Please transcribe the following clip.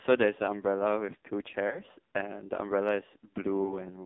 so there's a umbrella with two chairs and the umbrella is blue and